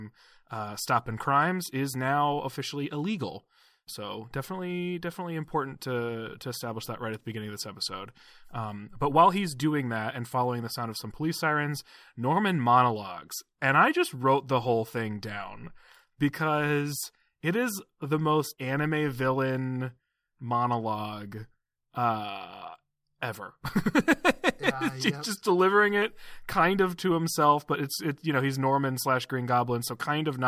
uh, stopping crimes is now officially illegal. So definitely, definitely important to to establish that right at the beginning of this episode. Um, but while he's doing that and following the sound of some police sirens, Norman monologues, and I just wrote the whole thing down because it is the most anime villain monologue uh, ever. yep. just delivering it kind of to himself, but it's it you know he's Norman slash Green Goblin, so kind of